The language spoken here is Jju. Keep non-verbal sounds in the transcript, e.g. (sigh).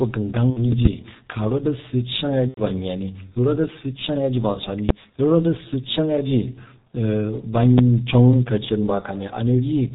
ba̱gungang nyyi ka rot a̱ssu u cyang yya ban yya ni u̱ rot a̱ssu u̱ cyang yya ji ban swat ni, u̱ rot a̱ssu u̱ cyang yya ji (hesitation) u-ban conmg ka̱ccet nba ka ni a nu ryyi